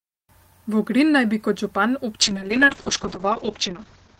Vogrin naj bi kot župan občine Lenart oškodoval občino.